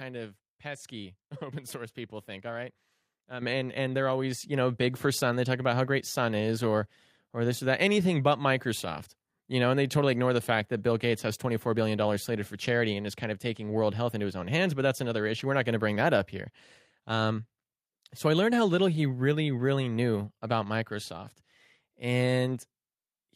kind of pesky open source people think. All right, um, and and they're always you know big for Sun. They talk about how great Sun is, or or this or that. Anything but Microsoft. You know, and they totally ignore the fact that Bill Gates has $24 billion slated for charity and is kind of taking world health into his own hands, but that's another issue. We're not going to bring that up here. Um, so I learned how little he really, really knew about Microsoft. And